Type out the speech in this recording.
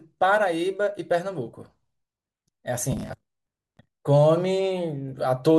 Paraíba e Pernambuco. É assim, a- come a todo